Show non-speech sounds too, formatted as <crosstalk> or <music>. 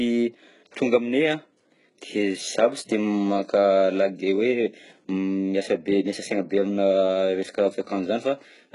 tonga aminay an, de <hesitation> zaho tsy de maka lagy hoe <hesitation> m- miasa be, miasa saigna be aminà resaka fiakanjo zany fa